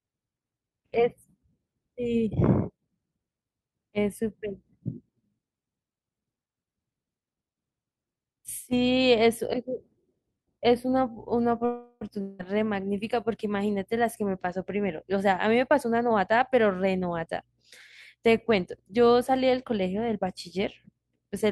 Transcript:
Es, sí, es súper. Sí, eso es una, una oportunidad re magnífica porque imagínate las que me pasó primero. O sea, a mí me pasó una novatada, pero re novatada. Te cuento, yo salí del colegio del bachiller. Pues el